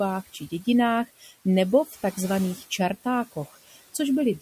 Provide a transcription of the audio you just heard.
či dědinách nebo v takzvaných čartákoch, což byly